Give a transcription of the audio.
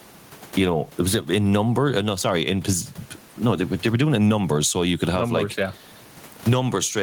you know, it was in number. Uh, no, sorry, in no, they were, they were doing it in numbers, so you could have numbers, like yeah. numbers straight